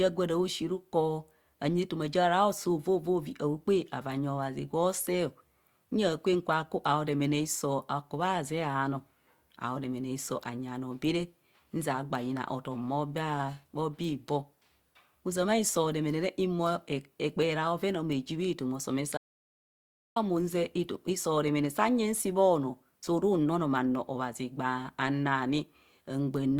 ja gwa raa shii rukor enu etoma ja raa saa ovovovi a kpaa en avaa nyi obhazi gwo see nya akwen ka ku aoremene isoo, aku bhazee anoo aoremene isoo anyi anoo baree nzia gba nyina otom bho be a bho bee iboo ozama iso remene re hihumo hekperee abhevon o ma yi bha toma osomesane mu zee iso oremene sanye si bho noo suru nọọnama noo abhazi gba na ni hegba nne